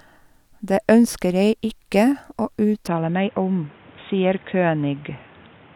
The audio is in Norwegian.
Det ønsker jeg ikke å uttale meg om, sier Kønig.